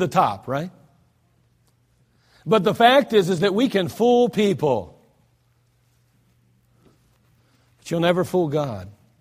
the top, right? But the fact is, is that we can fool people. But you'll never fool God.